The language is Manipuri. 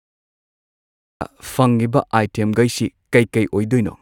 ꯐꯪꯉꯤꯕ ꯑꯥꯏꯇꯦꯝꯒꯩꯁꯤ ꯀꯩꯀꯩ ꯑꯣꯏꯗꯣꯏꯅꯣ